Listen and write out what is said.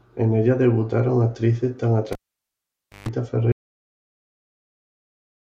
En ella debutaron actrices tan atractivas Lupita Ferrer